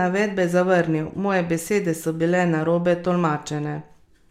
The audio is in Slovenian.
navedbe zavrnil: "Moje besede so bile narobe tolmačene.